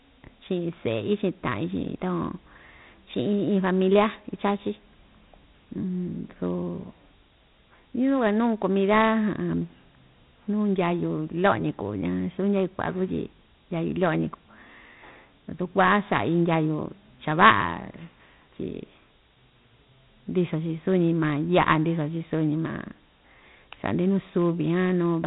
chi'in se'i chi'in ta'in chi'in takuan chi'in iin iin familia ichachí yukua nuu comida nuu ndyayu lo'o‑ñi kuu ña‑su ndyayu kua'a kuvi tyi ndyayu lo'o‑ñi kuu tatu ku'va sa'i ndyayu chava'a tyi ndiso‑chi suu‑ñi ma ya'a ndiso‑chi suu‑ñi ma sa'a‑ndi nuu suvi jan nuu